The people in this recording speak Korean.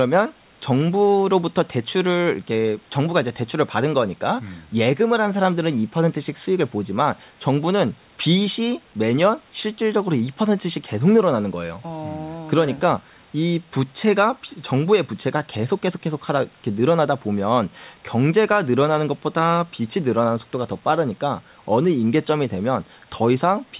그러면 정부로부터 대출을 이렇게 정부가 이제 대출을 받은 거니까 음. 예금을 한 사람들은 2%씩 수익을 보지만 정부는 빚이 매년 실질적으로 2%씩 계속 늘어나는 거예요. 어. 음. 그러니까 이 부채가 정부의 부채가 계속 계속 계속 하다 이렇게 늘어나다 보면 경제가 늘어나는 것보다 빚이 늘어나는 속도가 더 빠르니까 어느 임계점이 되면 더 이상